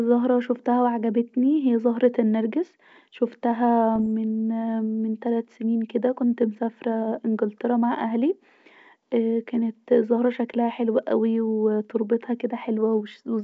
زهره شوفتها وعحبتتي هي زهره النرجس شوفتها من تلت سنين كدا كنت مسافره انجلترا مع اهلي اا كانت زهره شكلها حلو اوي وتربتها كدا حلوه